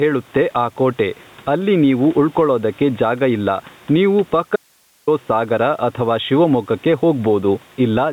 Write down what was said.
ಹೇಳುತ್ತೆ ಆ ಕೋಟೆ ಅಲ್ಲಿ ನೀವು ಉಳ್ಕೊಳ್ಳೋದಕ್ಕೆ ಜಾಗ ಇಲ್ಲ ನೀವು ಪಕ್ಕದಲ್ಲೇ ಇರೋ ಸಾಗರ ಅಥವಾ ಶಿವಮೊಗ್ಗಕ್ಕೆ ಹೋಗ್ಬೋದು ಇಲ್ಲ